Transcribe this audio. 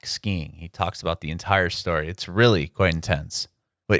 skiing. He talks about the entire story. It's really quite intense. But